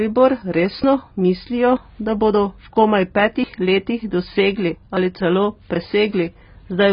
Maribor resno mislijo, da bodo v komaj petih letih dosegli ali celo presegli zdaj